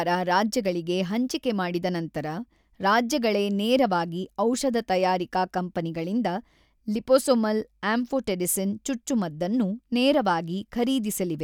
ರಾಜ್ಯಗಳಿಗೆ ಹಂಚಿಕೆ ಮಾಡಿದ ನಂತರ, ರಾಜ್ಯಗಳೇ ನೇರವಾಗಿ ಔಷಧ ತಯಾರಿಕಾ ಕಂಪನಿಗಳಿಂದ ಲಿಪೊಸೊಮಲ್ ಆಂಫೊಟೆರಿಸಿನ್ ಚಚ್ಚುಮದ್ದನ್ನು ನೇರವಾಗಿ ಖರೀದಿಸಲಿವೆ.